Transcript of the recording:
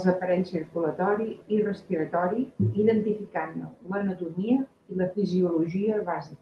aparells circulatori i respiratori identificant-ne l'anatomia i la fisiologia bàsiques.